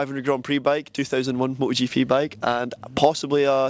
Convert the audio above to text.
500 Grand Prix bike, 2001 MotoGP bike, and possibly a